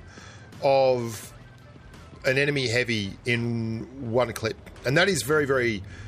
of an enemy heavy in one clip. And that is very, very,